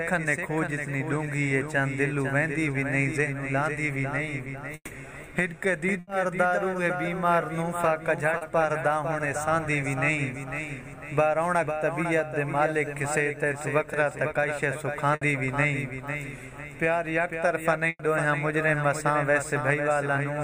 सेखन ने खोज इतनी डूंगी ये चंद दिलू वेंदी भी नहीं जहन लांदी भी नहीं हिरक दीदार दारू है बीमार नूफा का झट पर दाहुणे सांधी भी नहीं बारौणक तबीयत दे मालिक किसे तेस वखरा तकाइश सुखांदी भी नहीं प्यार यक तरफा नहीं दोया मुजरे मसां वैसे भई वाला नू